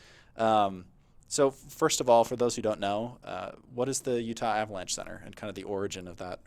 Um, so, first of all, for those who don't know, uh, what is the Utah Avalanche Center and kind of the origin of that